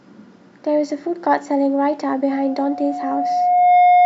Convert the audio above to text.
there is a food court selling Raita behind Donte's house